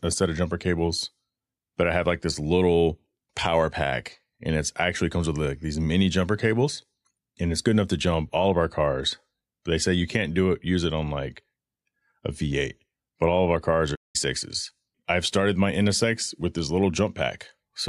a set of jumper cables, but I have like this little power pack, and it actually comes with like these mini jumper cables, and it's good enough to jump all of our cars. But they say you can't do it, use it on like a V8 but all of our cars are V6s. I've started my NSX with this little jump pack,